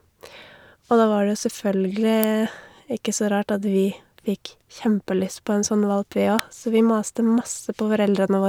Og da var det selvfølgelig ikke så rart at vi fikk kjempelyst på en sånn valp vi og, så vi maste masse på foreldrene